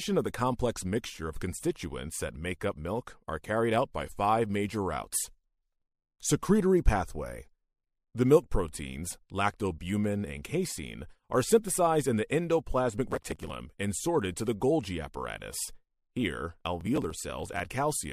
of the complex mixture of constituents that make up milk are carried out by five major routes. Secretory pathway. The milk proteins, lactalbumin and casein, are synthesized in the endoplasmic reticulum and sorted to the Golgi apparatus. Here, alveolar cells add calcium